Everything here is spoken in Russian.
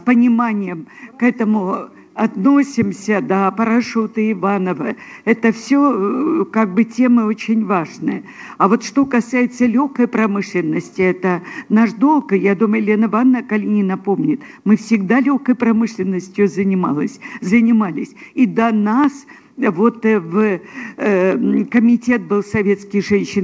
пониманием к этому относимся, да, парашюты Иванова, это все э, как бы темы очень важные. А вот что касается легкой промышленности, это наш долг, я думаю, Лена Ивановна Калинина помнит, мы всегда легкой промышленностью занималась, занимались. И до нас вот э, в э, комитет был советских женщин.